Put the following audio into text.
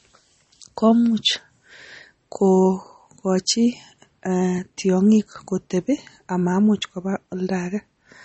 komuch kogochi tiong'ik kotebi amamuch koba oldo age